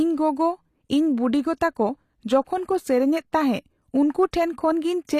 ᱤᱧ ᱜᱚᱜᱚ ᱤᱧ ᱵᱩᱰᱤᱜᱚ ᱛᱟᱠᱚ ᱡᱚᱠᱷᱚᱱ ᱠᱚ ᱥᱮᱨᱮᱧ ᱮᱫ ᱛᱟᱦᱮᱸ ᱩᱱᱠᱩ ᱴᱷᱮᱱ ᱠᱷᱚᱱ ᱜᱤᱧ ᱪᱮᱫ